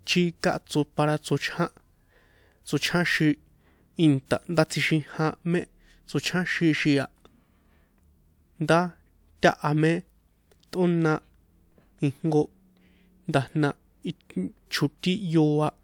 chika tso para tsochjan tsochjáxin inta ndá tsjixijan mé tsochjáxin xia ndá táha mé tꞌóna ijnko nda̱jna chotín yóa